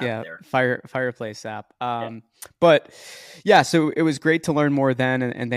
yeah fire fireplace app. Um, yeah. but yeah, so it was great to learn more then, and, and